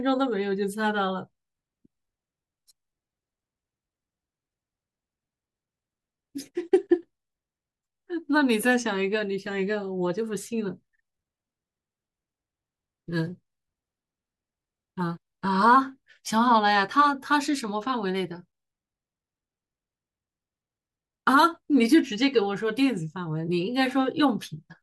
钟都没有就猜到了，那你再想一个，你想一个，我就不信了。嗯啊啊，想好了呀，它它是什么范围内的啊？你就直接给我说电子范围，你应该说用品的